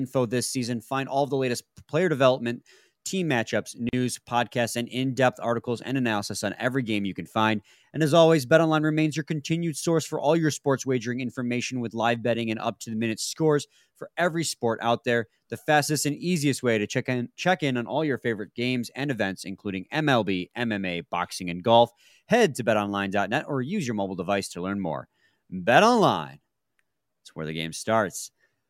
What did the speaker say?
info this season. Find all of the latest player development, team matchups, news, podcasts, and in-depth articles and analysis on every game you can find. And as always, BetOnline remains your continued source for all your sports wagering information with live betting and up-to-the-minute scores for every sport out there. The fastest and easiest way to check in check in on all your favorite games and events, including MLB, MMA, boxing, and golf. Head to betonline.net or use your mobile device to learn more. Bet online. It's where the game starts.